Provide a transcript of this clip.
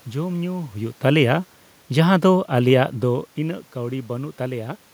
ᱡᱚᱢᱼᱧᱩ ᱦᱩᱭᱩᱜ ᱛᱞᱮᱭᱟ ᱾ ᱡᱟᱦᱟᱫᱚ ᱟᱞᱮᱭᱟᱜ ᱫᱚ ᱤᱱᱟᱹᱜ ᱠᱟᱣᱰᱤ ᱵᱟᱹᱱᱩᱜ ᱛᱟᱞᱮᱭᱟ